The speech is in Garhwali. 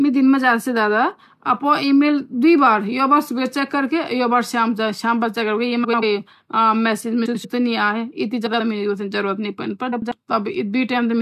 दिन माँ ज्यादा से ज्याद अपह ईमेल द्वे बार यो बार दिन माँ और स्याम वक्त अगर क्वी मैसेज मुसेज तोह नई आई ज्यादा मी जरुरत नई पड़ती पर द्वे टएम् तोह